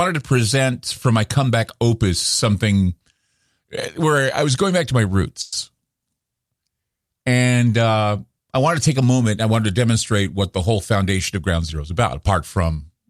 wanted to present for my comeback opus something uh, where I was going back to my roots, and uh, I wanted to take a moment. I wanted to demonstrate what the whole foundation of Ground Zero is about, apart from,